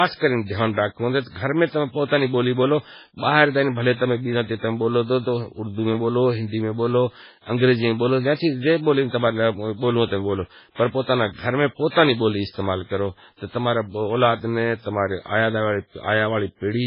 کرے دھیان راکھو گھر میں پوتانی بولی بولو باہر زائے بھلیں بیزی بولی بولو ہندی میں بولو اڑدو میں بولو انگریزی میں بولو زے بولی میں تماں نیں ضرورت پڑے او بولی میں بولو گھر میں آپری